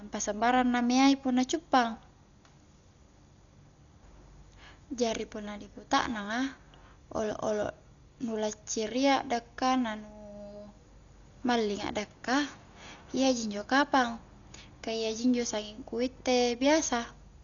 nampa sambarang na meai punna cuppang jari punna di kutaknang a olo'-olo nu lacciria a'dakka na nu mallinga a'dakka iyaji injo kapang ka iyaji injo sanging ku itte biasa